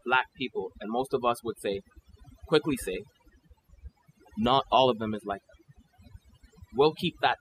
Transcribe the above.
black people, and most of us would say, quickly say, not all of them is like that. We'll keep that